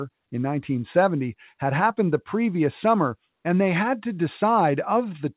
in 1970 had happened the previous summer, and they had to decide of the